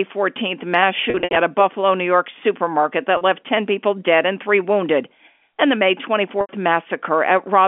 14th mass shooting at a Buffalo, New York supermarket that left 10 people dead and three wounded, and the May 24th massacre at Robb